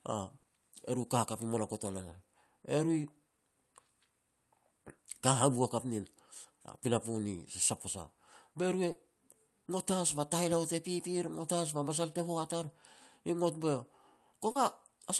e ru ka hakap i monakotolan. E ru i ka havu hakap nin a pinapo ni Sa-Saposa. Be ru e, ngot has ba taheleo te pipir, ngot has ba masal te hoat ar, i ngot be kova a